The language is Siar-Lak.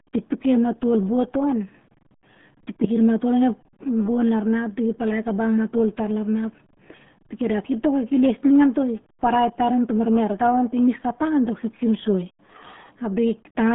di pikir matol bot on, di pikir matol onep bon larna ap diki palai kabang matol tar larna ap diki rak ito kekeles ning amto parai tar amto mermer tar on timas kata amto kekem soi. ap diki takai